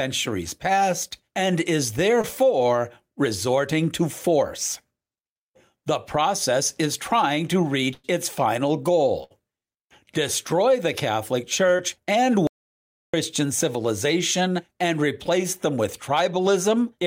centuries past, and is therefore resorting to force. The process is trying to reach its final goal destroy the Catholic Church and Christian civilization and replace them with tribalism,